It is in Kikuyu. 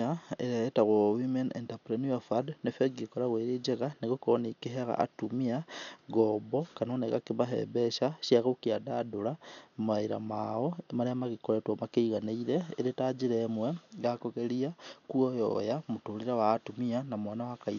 ĩrĩa ĩtagwo Women Entrepreneur Fund, nĩ bengĩ ĩkoragwo ĩrĩ njega nĩ gũkorwo nĩ ĩkĩheaga atũmĩa ngombo kana ona ĩgakĩmahe mbeca cia gũkĩandandũra mawĩra mao marĩa magĩkoretwo makĩganaĩre ĩrĩ ta njĩra ĩmwe ya kũgerĩa kũyoya mũtũrĩre wa atumia na mwana wa